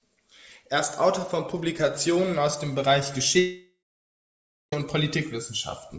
Er ist Autor von Publikationen aus dem Bereich Geschichte, und Politikwissenschaften.